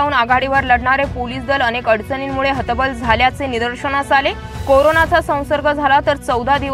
लावून आघाडीवर लढणारे पोलीस दल अनेक अडचणींमुळे हतबल झाल्याचे निदर्शनास आले कोरोनाचा संसर्ग झाला तर चौदा